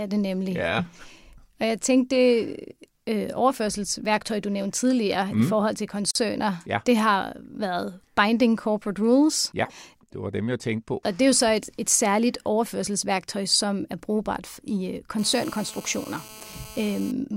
er det nemlig. Ja. Og jeg tænkte, det øh, overførselsværktøj, du nævnte tidligere mm. i forhold til koncerner, ja. det har været Binding Corporate Rules, ja det var dem, jeg tænkte på. Og det er jo så et, et særligt overførselsværktøj, som er brugbart i øh, koncernkonstruktioner, øh,